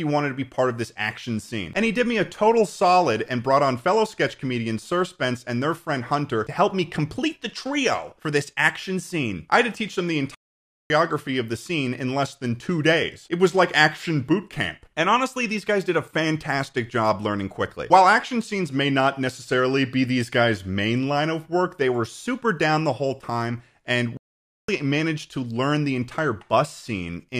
he wanted to be part of this action scene. And he did me a total solid and brought on fellow sketch comedian Cer Spence and their friend Hunter to help me complete the trio for this action action scene. I had to teach them the entire choreography of the scene in less than two days. It was like action boot camp. And honestly, these guys did a fantastic job learning quickly. While action scenes may not necessarily be these guys' main line of work, they were super down the whole time and actually managed to learn the entire bus scene